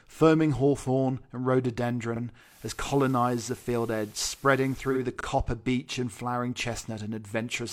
Firming hawthorn and rhododendron has colonized the field edge, spreading through the copper beech and flowering chestnut and adventurous